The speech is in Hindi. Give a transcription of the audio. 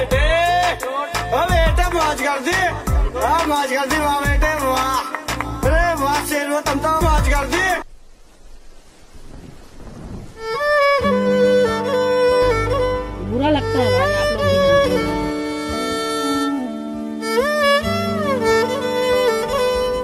बुरा लगता है भाई आप लोग